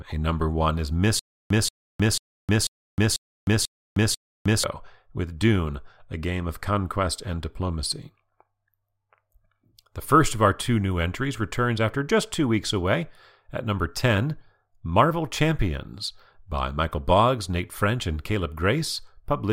a number one has missed ago with Dune, a game of conquest and diplomacy. The first of our two new entries returns after just two weeks away at number 10 Marvel Champions by Michael Boggs, Nate French, and Caleb Grace, published